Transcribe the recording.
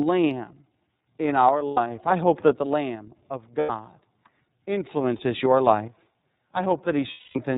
Lamb in our life. I hope that the Lamb of God influences your life. I hope that He strengthens